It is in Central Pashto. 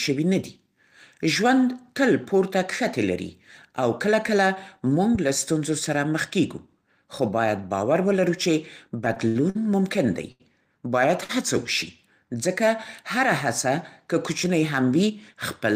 شوي نه‌دي. ژوند تل پورته‌کښتې لري او کله کله موږ له ستونزو سره مخ کېږو. خو باید باور ولرو چې بدلون ممکن دی. باید هڅه وشي. ځکه هره هڅه، که کوچنۍ هم وي، خپل